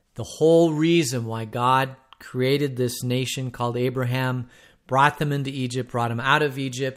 The whole reason why God created this nation called Abraham, brought them into Egypt, brought them out of Egypt,